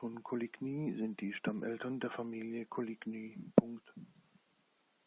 von Coligny sind die Stammeltern der Familie Coligny.